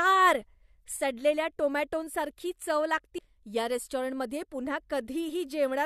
सडलेल्या टोमॅटोंसारखी चव लागतेय या रेस्टॉरंटमध्ये पुन्हा कधीही जेवणार